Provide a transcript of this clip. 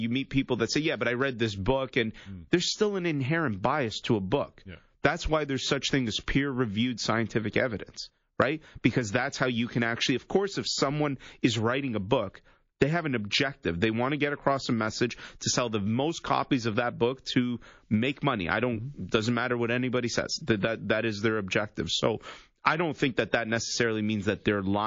meet people that say, "Yeah, but I read this book," and mm. there's still an inherent bias to a book. Yeah. That's why there's such thing as peer-reviewed scientific evidence, right? Because that's how you can actually, of course, if someone is writing a book, they have an objective. They want to get across a message to sell the most copies of that book to make money. I don't mm-hmm. doesn't matter what anybody says. That that, that is their objective. So I don't think that that necessarily means that they're lying